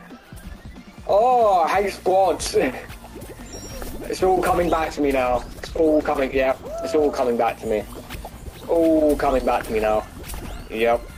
Oh, hey squads! It's all coming back to me now. It's all coming, Yeah, it's all coming back to me. It's all coming back to me now. Yep.